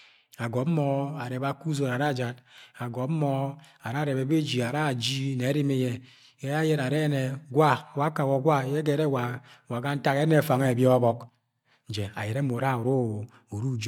ago m mo are bẹ akẹ uzot ara ajad. Agomo ara arẹbẹ beji ara aji nẹ ẹri minini yẹ yẹ ayẹnẹ ere gwa, wakawo yẹ ẹgare wa ga ntake ene ẹfa nwe ebi yẹ ọbọk, njẹ ayene mọ una uru uji